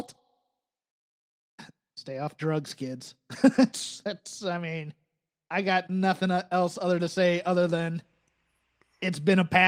Stay off drugs, kids. that's, that's, I mean, I got nothing else other to say other than it's been a